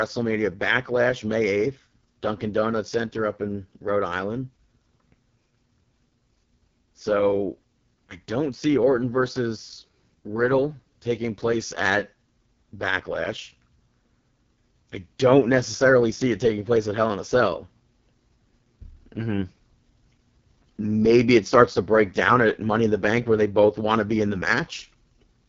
WrestleMania Backlash May 8th, Dunkin' Donuts Center up in Rhode Island. So I don't see Orton versus Riddle taking place at Backlash. I don't necessarily see it taking place at Hell in a Cell. Mm-hmm. Maybe it starts to break down at Money in the Bank where they both want to be in the match.